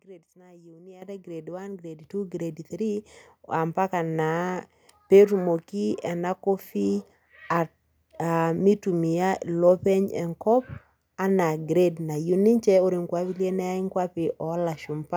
grades nayieuni, keetae grade one , grade two , grade three mpaka naa petumoki enacoffee a mitumia ilopeny enkop anaa grade nayieu ninche , ore nkulie neyay nkwapi olashumba